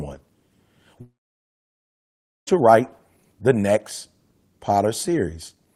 one. to write the next Potter series,